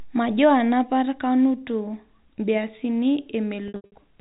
Majoo anapar kaunuto beasini emelok